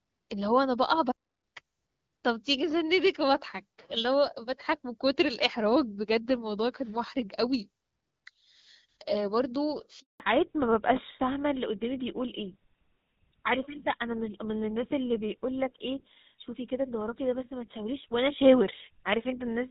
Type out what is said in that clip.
اللي هو انا بقى طب تيجي سندك وبضحك اللي هو بضحك من كتر الإحراج بجد الموضوع كان محرج قوي آه برضو في ساعات ما ببقاش فاهمة اللي قدامي بيقول ايه عارف انت انا مش من الناس اللي بيقول لك ايه شوفي كده اللي وراكي ده بس ما تشاوريش وانا شاور عارف انت الناس